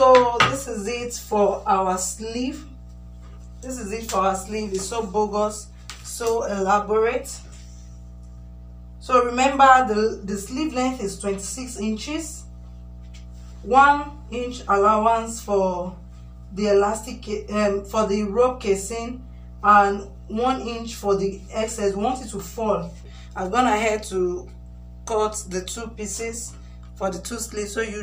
so this is it for our sleeve this is it for our sleeve. It's so bogus, so elaborate. So remember the, the sleeve length is 26 inches. One inch allowance for the elastic um, for the rope casing and one inch for the excess. We want it to fall. I've gone ahead to cut the two pieces for the two sleeves. So you